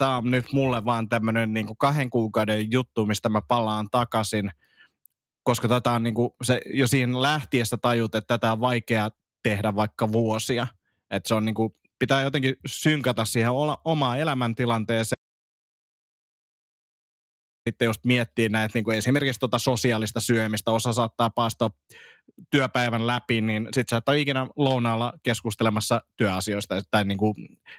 tämä on nyt mulle vaan tämmöinen niin kahden kuukauden juttu, mistä mä palaan takaisin, koska tätä on niin kuin se, jo siihen lähtiessä tajut, että tätä on vaikea tehdä vaikka vuosia. Että se on niin kuin, pitää jotenkin synkata siihen omaan elämäntilanteeseen, sitten jos miettii näitä niin kuin esimerkiksi tuota sosiaalista syömistä, osa saattaa paastua työpäivän läpi, niin sitten sä et ole ikinä lounaalla keskustelemassa työasioista tai niin kuin